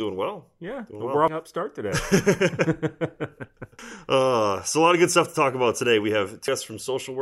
doing well. Yeah, doing well. we're off up start today. uh, so, a lot of good stuff to talk about today. We have two guests from Social